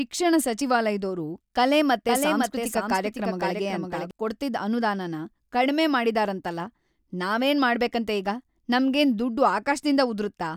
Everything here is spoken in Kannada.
ಶಿಕ್ಷಣ ಸಚಿವಾಲಯ್ದೋರು ಕಲೆ ಮತ್ತೆ ಸಾಂಸ್ಕೃತಿಕ ಕಾರ್ಯಕ್ರಮಗಳ್ಗೆ ಅಂತ ಕೊಡ್ತಿದ್‌ ಅನುದಾನನ ಕಡ್ಮೆ ಮಾಡಿದಾರಂತಲ್ಲ, ನಾವೇನ್ ಮಾಡ್ಬೇಕಂತೆ ಈಗ, ನಮ್ಗೇನ್‌ ದುಡ್ಡು ಆಕಾಶ್ದಿಂದ ಉದುರುತ್ತಾ?!